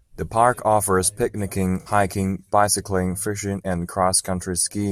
The park offers picnicking, hiking, bicycling, fishing, and cross-country skiing